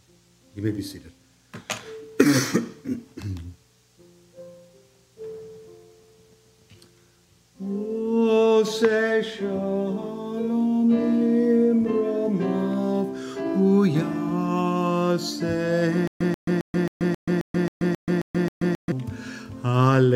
Amen. You may be seated. oh, shalom.